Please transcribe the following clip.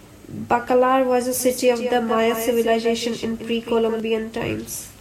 Bacalar was a city of the Maya civilization in Pre-Columbian times.